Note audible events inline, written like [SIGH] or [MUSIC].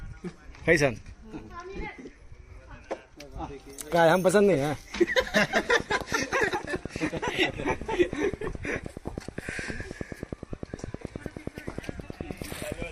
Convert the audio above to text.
है सन का हम पसंद नहीं है [LAUGHS]